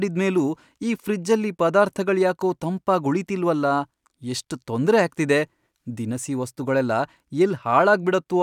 ಮಾಡಿದ್ಮೇಲೂ ಈ ಫ್ರಿಜ್ಜಲ್ಲಿ ಪದಾರ್ಥಗಳ್ಯಾಕೋ ತಂಪಾಗ್ ಉಳೀತಿಲ್ವಲ್ಲ, ಎಷ್ಟ್ ತೊಂದ್ರೆ ಆಗ್ತಿದೆ.. ದಿನಸಿ ವಸ್ತುಗಳೆಲ್ಲ ಎಲ್ಲ್ ಹಾಳಾಗ್ಬಿಡತ್ವೋ